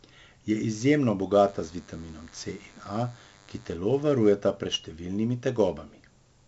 Je izjemno bogata z vitaminoma C in A, ki telo varujeta pred številnimi tegobami.